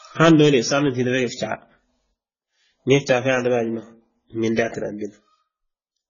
Hando de, fsaanti fntíiti ma fe gí fjaa, ndi fjaa fe yaanti mo haji ma fminda a tinan bin.